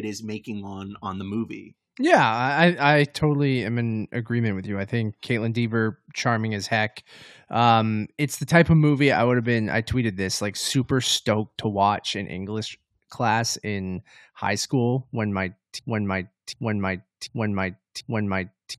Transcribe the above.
it is making on on the movie yeah i i totally am in agreement with you i think kaitlyn dever charming as heck um it's the type of movie i would have been i tweeted this like super stoked to watch in english class in high school when my